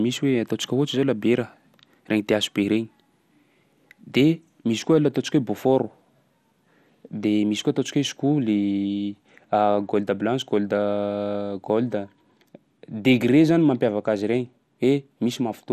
misy hoe ataontsika ohatsy zao labiera regny THB regny de misy koa le ataontsika hoe beaufort, de misy koa ataontsika hoe skoly, gold blanche, gold gold. Degré zany mampiavaka azy regny: e misy mafy